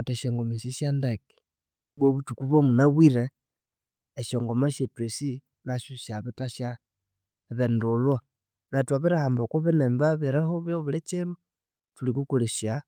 esyongoma esi syandeke bwa obuthuku bwa munabire esya ngoma syethu esi nasyo syabirithasya bindulhwa nethu thwabirimba oko binimba ebirigho ebyabulikiro thulikukolhesya,